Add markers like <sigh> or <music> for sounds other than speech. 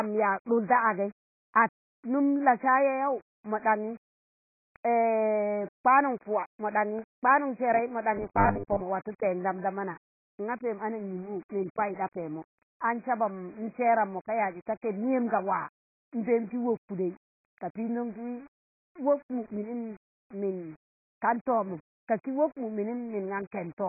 yam yaag ɗụl ta agẹi at num la sa yaụ yaụ moɗaṇyi <hesitation> kwanun Puwa mo ɗanyi kwanun serei mo ɗaṇyi kwanun kpomo mọwata tẹṇdam da mana. ṇga pẹẹm anaṇgimu n'min paiɗa pẹẹmo, aṇ sabam aṇ sẹẹram mọ ka yaazi ta kẹb miyem ka wạ npem ki wok kuɗe. ka pimdon gi wok mu minim min kan tọọmum ka ki wok mu mim gan kẹn toom